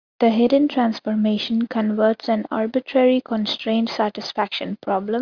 The hidden transformation converts an arbitrary constraint satisfaction problem